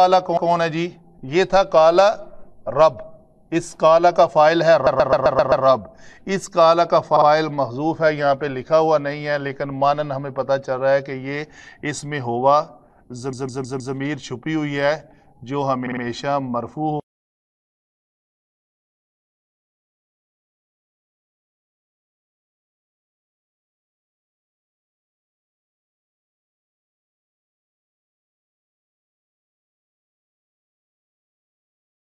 کالا کون ہے جی یہ تھا کالا رب اس کالا کا فائل ہے رب اس کالا کا فائل محضوف ہے یہاں پہ لکھا ہوا نہیں ہے لیکن مانن ہمیں پتہ چل رہا ہے کہ یہ اس میں ہوا ضمیر چھپی ہوئی ہے جو ہمیشہ مرفوع ہو